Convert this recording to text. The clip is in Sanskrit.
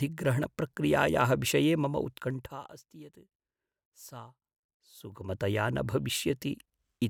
विलयनाधिग्रहणप्रक्रियायाः विषये मम उत्कण्ठा अस्ति यत् सा सुगमतया न भविष्यति इति।